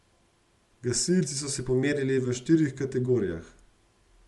Gasilci so se pomerili v štirih kategorijah.